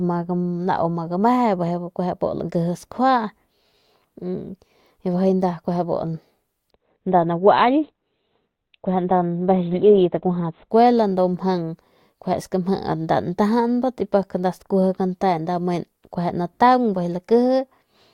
nda magameje beje kueje lankeje skjua biu ku nda naguail kuje aveces kit lieyet acuajadat scuela du mjan kueje scamjeet nda lantajanbat pik nda stuje cante nda lme ke ntan beje lakeje.